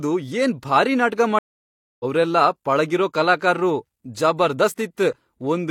ಏನ್ ಭಾರಿ ನಾಟಗಾ ಅವ್ರೆಲ್ಲಾ ಪಳಗಿರೋ ಕಲಾಕಾರ್ರು ಜಬರ್ದಸ್ತ್ ಇತ್ ಒಂದ್